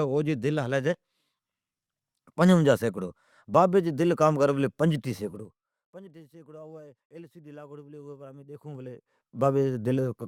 جی دل ھلی پنجونجاھ سیکڑو ائین بابی جی دل ھلی پلی پینٹی سیکڑو۔ ایل سی دی لاگوڑی پلی ہے امین ڈیکھون پلی بابی جی دل